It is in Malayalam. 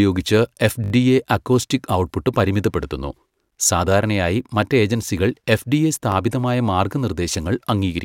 ഉപയോഗിച്ച് എഫ്ഡിഎ അക്കോസ്റ്റിക് ഔട്ട്പുട്ട് പരിമിതപ്പെടുത്തുന്നു, സാധാരണയായി, മറ്റ് ഏജൻസികൾ എഫ്ഡിഎ സ്ഥാപിതമായ മാർഗ്ഗനിർദ്ദേശങ്ങൾ അംഗീകരിക്കുന്നു.